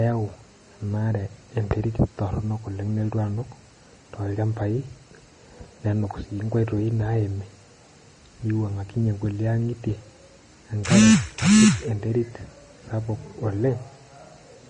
kayau nanare enterit toronok nelotu anuk tolchampai nenuk sii nkoitoi naimi, nepik nkulie egitie enkare enterit sapuk oleng